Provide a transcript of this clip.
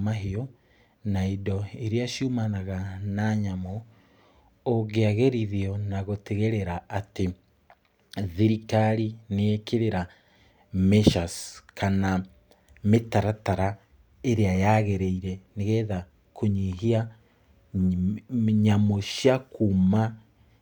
mahiũ, na indo iria ciumanaga na nyamũ, ũngĩagĩrithio na gũtigĩrĩra atĩ, thirikari nĩ yekĩrĩra measures kana mĩtaratara ĩrĩa yagĩrĩire nĩgetha kũnyihia nyamũ cia kuuma